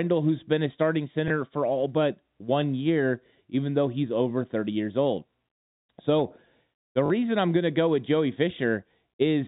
Brendel, who's been a starting center for all but one year, even though he's over 30 years old. So the reason I'm going to go with Joey Fisher is